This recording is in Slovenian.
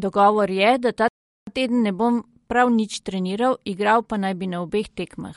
Dogovor je, da ta teden ne bom prav nič treniral, igral pa naj bi na obeh tekmah.